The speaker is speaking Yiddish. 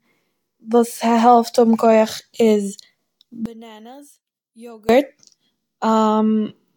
וואס ס'העלפט האבן כח איז בענענאס, יאגארט,